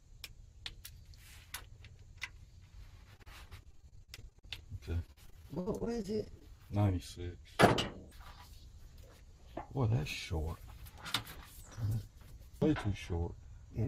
What was it? 96. Boy, that's short. way too short. It